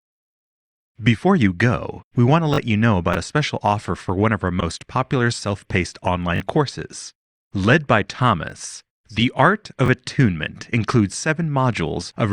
Before you go, we want to let you know about a special offer for one of our most popular self paced online courses. Led by Thomas, The Art of Attunement includes seven modules of